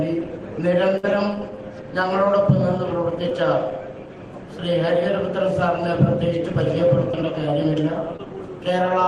നിരന്തരം ഞങ്ങളോടൊപ്പം നിന്ന് പ്രവർത്തിച്ച ശ്രീ ഹരിഹരപുത്രൻ സാറിനെ പ്രത്യേകിച്ച് പരിചയപ്പെടുത്തേണ്ട കാര്യമില്ല കേരള